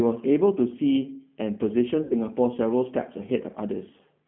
was able to see and position Singapore several steps ahead of others